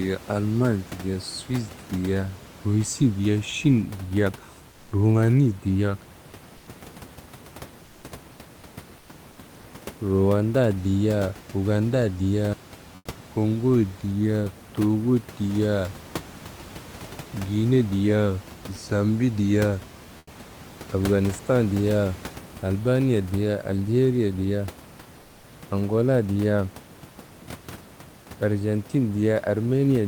Alma diyea, Suwuyis diyea, Rusi diyea, Šin diyea, Rumani diyea, Ruwanda diyea, Uganda diyea, Gongo diyea, Togo diyea, Gine diyea, Zambi diyea, Afganista diyea, Albaniya diyea, Aljeriya diyea, Angola diyea, Arjantin diyea, Armeniya